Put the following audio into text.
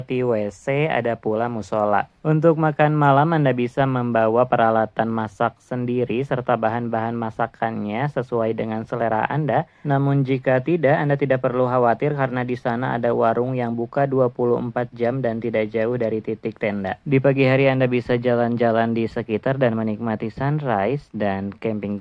WC, ada pula musola. Untuk makan malam, Anda bisa membawa peralatan masak sendiri serta bahan-bahan masakannya sesuai dengan selera Anda. Namun jika tidak, Anda tidak perlu khawatir karena di sana ada warung yang buka 24 jam dan tidak jauh dari titik tenda. Di pagi hari Anda bisa jalan-jalan di sekitar dan menikmati sunrise dan camping